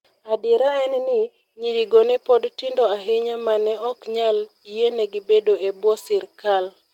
Adiera en ni, nyirigo ne pod tindo ahinya ma ne ok nyal yienegi bedo e bwo sirkal.